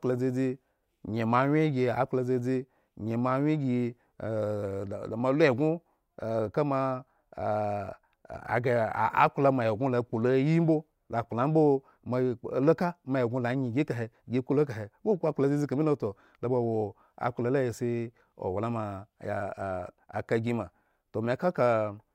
akpla dzadzi, nte moaawyen gi akplo dzdzi, nye moawen gi ah da mo alu egŋo ka moa ah ghre akplammoa egŋo la kpolo ayi mbo la akpla ŋha mbo moa luka mbo egŋo la nye gi ekahe, giekpo lo ekahe ŋwo kpo akp la dzadzi ekapo lo ekahe, ŋwo kpo akp la lasi owlama ya ka gima. Toh me kaeka